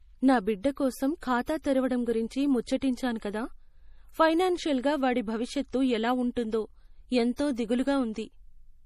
నా బిడ్డ కోసం ఖాతా తెరవడం గురించి ముచ్చటించాను కదా, ఫైనాన్షియల్గా వాడి భవిష్యత్తు ఎలా ఉంటుందో ఎంతో దిగులుగా ఉంది!